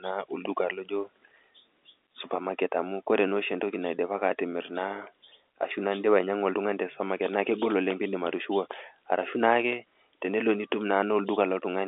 olduka laijo supermarket amu ore oshi entoki naidipaki atimir ashu eninyang'a oltung'ani te supermarket naa kegol oleng peindim atushuko arashu naake tenelo nitum na olduka loltung'ani